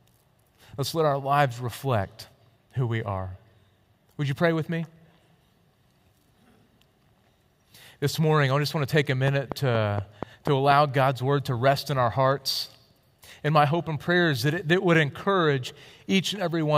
Let's let our lives reflect who we are. Would you pray with me? This morning, I just want to take a minute to, to allow God's word to rest in our hearts. And my hope and prayer is that it, that it would encourage each and every one